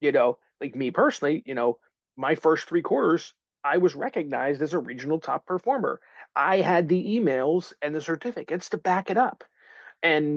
you know, like me personally, you know, my first three quarters, I was recognized as a regional top performer. I had the emails and the certificates to back it up. And,